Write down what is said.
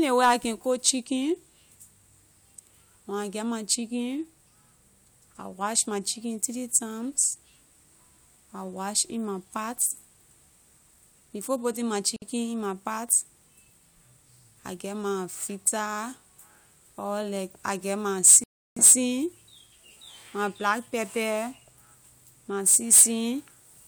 ley way I can cook chicken when I get my chicken I wash my chicken three times I wash in my pot before putting my chicken in my pot I get my vita or like I get my season my black pepper my season